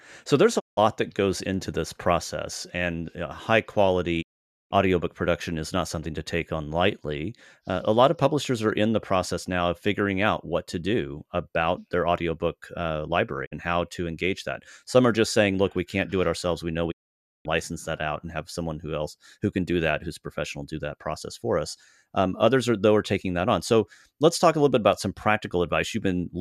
so there's a lot that goes into this process and you uh, know, high quality audiobook production is not something to take on lightly uh, a lot of publishers are in the process now of figuring out what to do about mm-hmm. their audiobook uh, library and how to engage that some are just saying look we can't do it ourselves we know we license that out and have someone who else who can do that who's professional do that process for us um, others are though are taking that on. So let's talk a little bit about some practical advice. You've been